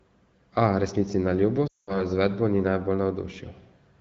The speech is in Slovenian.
A, resnici na ljubo, izvedbo ni najbolj navdušil.